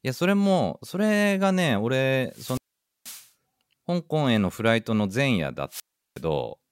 や、それも、それがね、俺、香港へのフライトの前夜だっど、